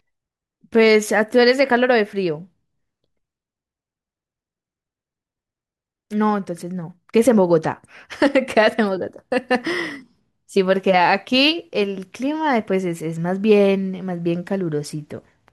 Pues, ¿ah, ¿tú eres de calor o de frío? No, entonces no. ¿Qué es en Bogotá? Quédate en Bogotá. Sí, porque aquí el clima eh, pues es, es más bien, más bien calurosito.